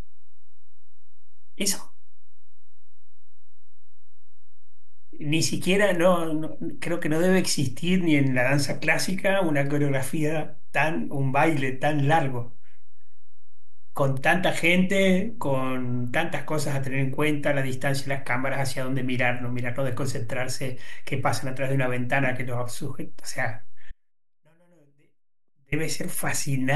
Eso Ni siquiera, no, no- creo que no debe existir ni en la danza clásica una coreografía tan, un baile tan largo, con tanta gente, con tantas cosas a tener en cuenta, la distancia, las cámaras, hacia dónde mirar, no mirar, no desconcentrarse, que pasan atrás de una ventana, que los sujetos, o sea, debe ser fascinante